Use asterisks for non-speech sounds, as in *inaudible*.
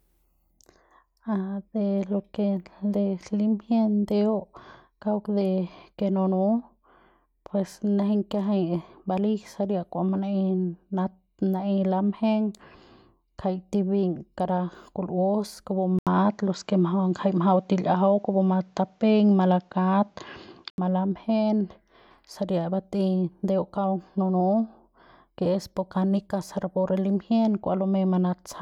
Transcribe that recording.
A de lo ke de limjien ndeu kauk de ke nunu pues nejeiñ kiajai baleik saria kua manaei na manaei lamjen ngjai tibiñ kara kul'us kupu mat los ke majau ngjai majau til'iajau kupu mat matapeiñ malakat malamjen *noise* saria batei ndeu kaung nunum ke es pu canicas rapu re limjien kua lumei manatsjau